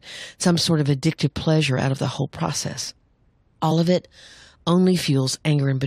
some sort of addictive pleasure out of the whole process. All of it only fuels anger and